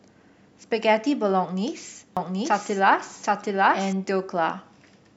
Spaghetti Bolognese Tortillas and Dhokla